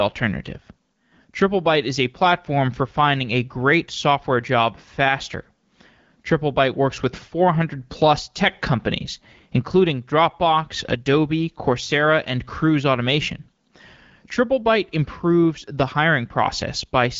alternative. TripleByte is a platform for finding a great software job faster. TripleByte works with 400 plus tech companies including Dropbox, Adobe, Coursera, and Cruise Automation. TripleByte improves the hiring process by